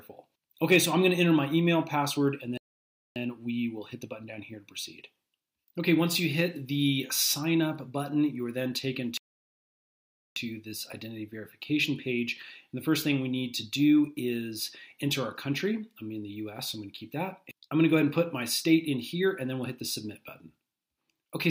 careful. Okay, so I'm gonna enter my email password and then we will hit the button down here to proceed. Okay, once you hit the sign up button, you are then taken to this identity verification page. And the first thing we need to do is enter our country. I'm in the US, so I'm gonna keep that. I'm gonna go ahead and put my state in here and then we'll hit the submit button. Okay,